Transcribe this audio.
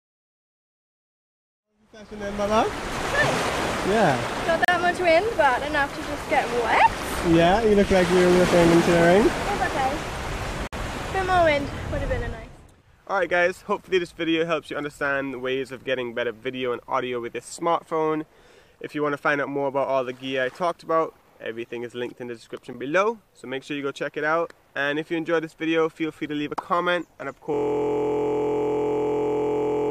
Smashing in, Mama? Nice. Yeah. Not that much wind, but enough to just get wet. Yeah, you look like you were whipping and tearing. It's okay. A bit more wind would have been a nice. Alright guys, hopefully this video helps you understand the ways of getting better video and audio with your smartphone. If you want to find out more about all the gear I talked about, everything is linked in the description below, so make sure you go check it out. And if you enjoyed this video, feel free to leave a comment, and of course future